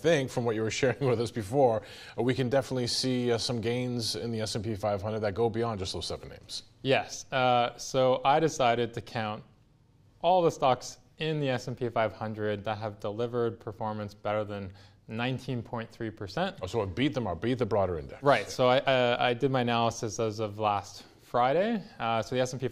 think from what you were sharing with us before, we can definitely see uh, some gains in the S&P 500 that go beyond just those seven names. Yes. Uh, so I decided to count all the stocks in the S&P 500 that have delivered performance better than 19.3%. Oh, so it beat them or beat the broader index. Right. So I, uh, I did my analysis as of last Friday. Uh, so the S&P